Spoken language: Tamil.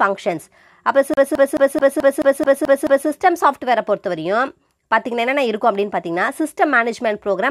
ஃபங்க்ஷன்ஸ் அப்போ சிஸ்டம் சாஃப்ட்வேரை பொறுத்தவரையும் பார்த்தீங்கன்னா என்னென்ன இருக்கும் அப்படின்னு பார்த்தீங்கன்னா சிஸ்டம் மேனேஜ்மெண்ட் ப்ரோக்ராம்